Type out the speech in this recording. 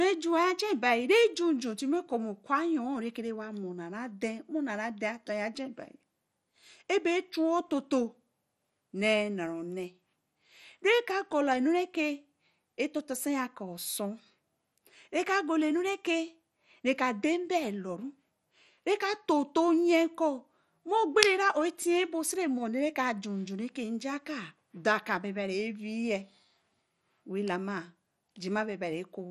ajen baī re jun ju re ke rewa mon̄a re denˏomo ra dan aton ajen ebā nei naró ne˗ re kaa re ka gola anure aton aton akāā neī osūn re ka gbola nu re ka dai beāl re tortoe ye kōō wey ogbere re ō mor ni re kāā jun˗ju re kī ḡckaˏbai beīˏbai ba a wii ye ta lana jion̄ a bai